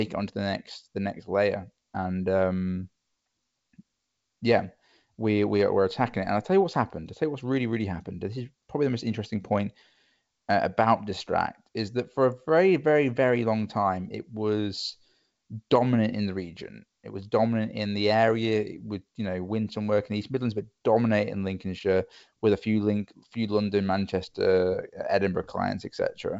take onto the next the next layer. And um, yeah, we we are, we're attacking it. And I'll tell you what's happened. I'll tell you what's really really happened. This is probably the most interesting point uh, about Distract is that for a very, very, very long time, it was dominant in the region. It was dominant in the area. with you know, winsome work in East Midlands, but dominate in Lincolnshire with a few link, few London, Manchester, Edinburgh clients, etc.